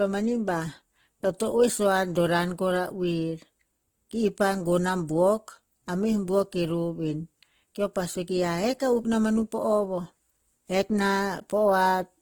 amani ba eo to oes o a doran kor a oer. Ki pa gon a buok a meh buok e rov en. Keo pa sue ke ya hek akuk na manu po o vo, hek na po o a-